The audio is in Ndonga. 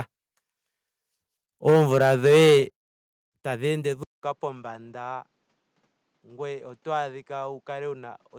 oomvula dhoye tadhi ende dhuuka pombanda ngoye oto adhike wu kale. wuna oto vulu